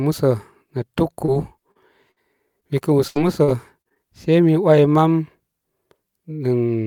musə nə tukúú mi kə usə musə sei mi way mam mu